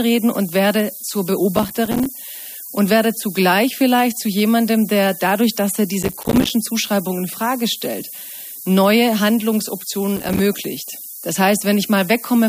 anreden und werde zur Beobachterin und werde zugleich vielleicht zu jemandem, der dadurch, dass er diese komischen Zuschreibungen in Frage stellt, neue Handlungsoptionen ermöglicht. Das heißt, wenn ich mal wegkomme